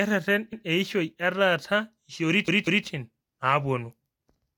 Kerreten eishoi e taata ishoritin naapuonu